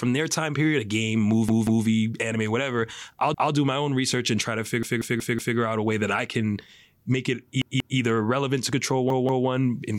from their time period, a game, movie, anime, whatever. I'll do my own research and try to figure out a way that I can make it either relevant to Kontrol One,